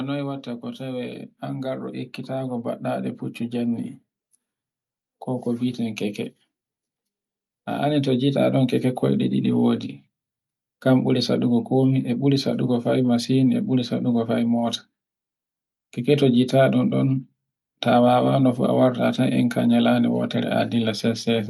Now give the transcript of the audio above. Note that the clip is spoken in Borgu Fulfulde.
noyn watta ko tawe an warɗo ekkitaku baɗɗaɗo fuccu jamu, ko ko mbieten keke, a anndi ko jitta keke hanu koyɗe ɗiɗi wodi, kam burugo saɗugo komi e buru saɗugo faa mota. Ta wawano fa a war na kan nyalande wotore a dilla sese-sese.